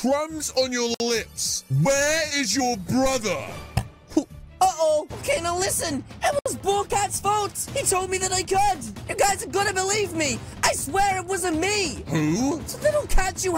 crumbs on your lips. Where is your brother? Uh-oh. Okay, now listen. It was Bullcat's fault. He told me that I could. You guys are gonna believe me. I swear it wasn't me. Who? the little cat you